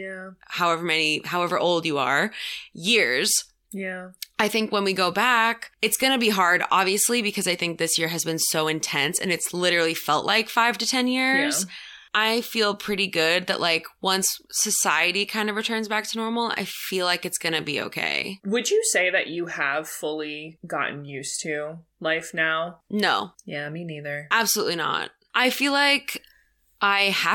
yeah. however many, however old you are, years. Yeah. I think when we go back, it's going to be hard, obviously, because I think this year has been so intense and it's literally felt like five to 10 years. Yeah. I feel pretty good that, like, once society kind of returns back to normal, I feel like it's going to be okay. Would you say that you have fully gotten used to life now? No. Yeah, me neither. Absolutely not. I feel like I have